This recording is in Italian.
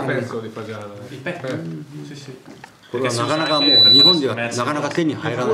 pezzo di fagiana. Di pezzo? Mm. Sì, sì.